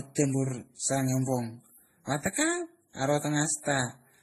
tabur shang eh bong watakap arotanga stat.